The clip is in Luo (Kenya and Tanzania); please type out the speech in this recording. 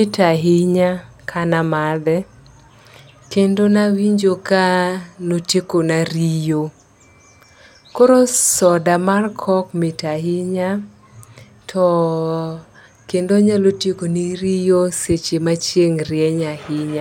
ahinya kana madhe kendo nawinjo ka notiekona riyo. Koro soda mar kok mit ahinya to kendo onyalo tieko ni riyo seche ma chieng' rieny ahinya.